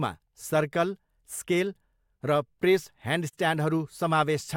circle, scale र press ह्यान्डस्ट्यान्डहरू समावेश